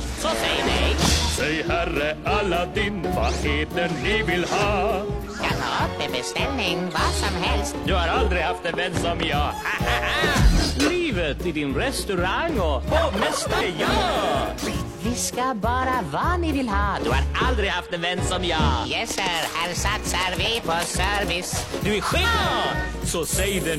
så säg nej Säg herre Aladdin, vad är det ni vill ha? Jag tar upp en beställning, vad som helst Du har aldrig haft en vän som jag, Livet i din restaurang och hovmästaren är jag Vi ska bara vad ni vill ha Du har aldrig haft en vän som jag Yes sir, här satsar vi på service Du är chef shah så säg det